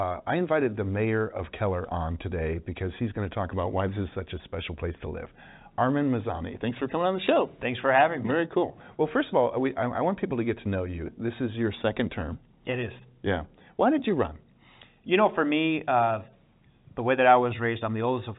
uh, I invited the mayor of Keller on today because he's going to talk about why this is such a special place to live. Armin Mizani. Thanks for coming on the show. Thanks for having me. Very cool. Well, first of all, we, I, I want people to get to know you. This is your second term. It is. Yeah. Why did you run? You know, for me, uh, the way that I was raised, I'm the oldest of